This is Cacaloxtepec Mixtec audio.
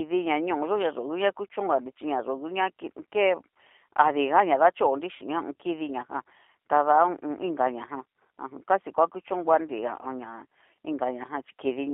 Kidi ña ñoo yo'o una kuchonganri chí ña yo'o u'ña ki keo adiga ña dachonri xhín kidiñajan tada ho o on. ingaña jan aja casi va kuchonguanri ña ingaña jan kidi